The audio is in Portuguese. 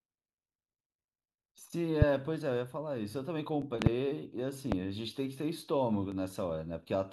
Sim, é, pois é, eu ia falar isso. Eu também comprei, e assim, a gente tem que ter estômago nessa hora, né? Porque ela